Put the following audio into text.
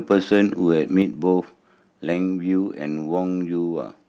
person who has met both Lan Yoo and Wong Yoon Wah